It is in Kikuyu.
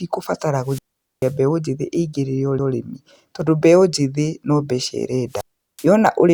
tũtigũbatara mbeũ njĩthĩ ĩngĩrĩre ũrĩmi, tondũ mbeũ njĩthĩ no mbeca ĩrenda, yona